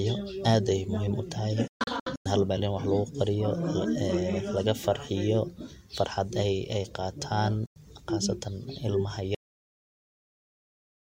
aad ayey muhiim utahay, hal meel in wax logukariyo, lagafarxiyo, farxad ay qaatan qasatan imaha lodiso,